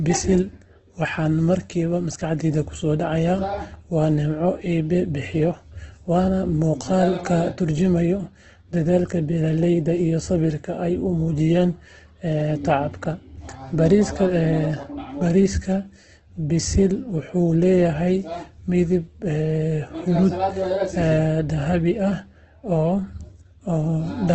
bisil, waxa markiiba maskaxdayda kusoo dhacaya waa nimco Eebbe bixiyo, waana muuqaal ka turjumaya dadaalkii beeralayda iyo samirka ay u muujiyeen tacabka. Bariiska bisil wuxuu leeyahay midab huruud dahabi ah oo